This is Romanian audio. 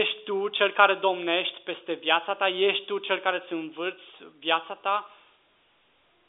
tu cel care domnești peste viața ta? Ești tu cel care îți învârți viața ta?